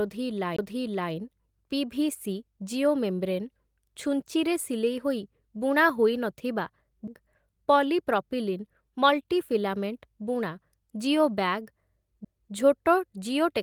ନିରୋଧୀ line, PVC. Geomembrane, ଛୁଞ୍ଚିରେ ସିଲେଇ ହୋଇ ବୁଣା ହୋଇନଥିବା ପଲିପ୍ରପିଲିନ୍ ମଲ୍ଟିଫିଲାମେଣ୍ଟ ବୁଣା ଜିଓବ୍ୟାଗ୍, ଝୋଟ